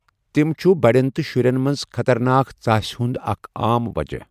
تم چھُ بڑٮ۪ن تہٕ شُرٮ۪ن منٛز خطرناک ژاسہِ ہٗند اکھ عام وجہہ۔